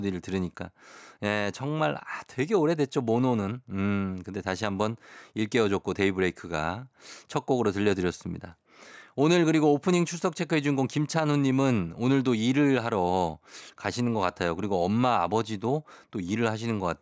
들으니까. 예, 정말 아, 되게 오래됐죠, 모노는. 음, 근데 다시 한번 일깨워 줬고 데이브레이크가 첫 곡으로 들려드렸습니다. 오늘 그리고 오프닝 출석 체크해 준건 김찬우 님은 오늘도 일을 하러 가시는 것 같아요. 그리고 엄마 아버지도 또 일을 하시는 것